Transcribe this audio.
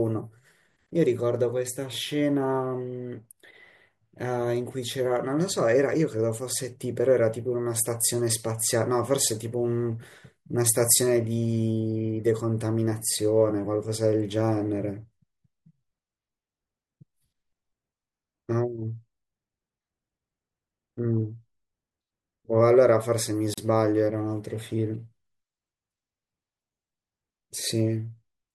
1. Io ricordo questa scena mh, eh, in cui c'era, non lo so, era, io credo fosse T, però era tipo una stazione spaziale, no, forse tipo un- una stazione di decontaminazione, qualcosa del genere. No? Mm. O allora forse mi sbaglio, era un altro film. Sì,